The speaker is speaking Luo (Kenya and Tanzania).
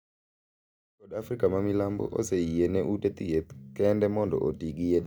Cameroon kod Afrika ma Milambo oseyiene ute thieth kende mondo oti gi